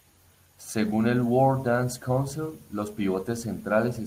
Según el "World Dance Council", los pivotes centrales